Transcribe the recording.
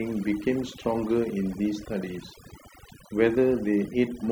became stronger in these Studies whether they ate